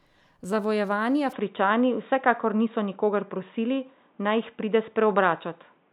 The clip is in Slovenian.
Zavojevani Afričani vsekakor niso nikogar prosili, naj jih pride spreobračat.